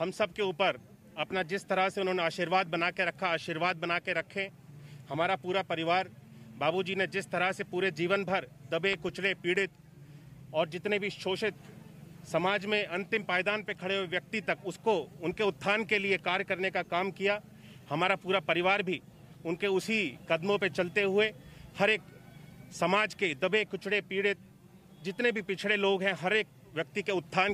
हम सब के ऊपर अपना जिस तरह से उन्होंने आशीर्वाद बना के रखा आशीर्वाद बना के रखें हमारा पूरा परिवार बाबूजी ने जिस तरह से पूरे जीवन भर दबे कुचले पीड़ित और जितने भी शोषित समाज में अंतिम पायदान पर खड़े हुए व्यक्ति तक उसको उनके उत्थान के लिए कार्य करने का काम किया हमारा पूरा परिवार भी उनके उसी कदमों पर चलते हुए हर एक समाज के दबे कुचड़े पीड़ित जितने भी पिछड़े लोग हैं हर एक व्यक्ति के उत्थान